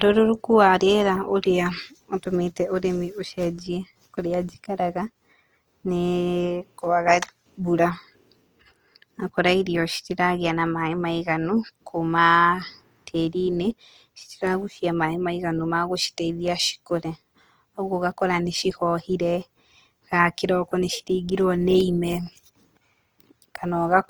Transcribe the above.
Ũgarũrũku wa rĩera ũrĩa ũtũmĩte ũrĩmi ũcenjie kũrĩa njikaraga, nĩ kwaga mbura, ũgakora irio citiragĩa na maĩ maiganu kuuma tĩri-inĩ, citiragucia maĩ maiganu ma gũciteithia cikũre, ũguo ũgakora nĩ cihohire, kana kĩroko nĩ ciringirwo nĩ ime, kana ũgakora